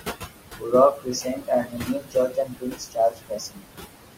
Buroh Crescent Armenian Church and Prince Charles Crescent